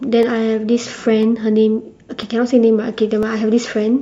then I have this friend her name okay cannot say name right okay never mind I have this friend